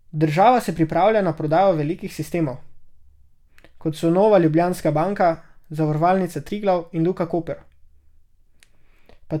Država se pripravlja na prodajo velikih sistemov, kot so Nova Ljubljanska banka, Zavarovalnica Triglav in Luka Koper, pa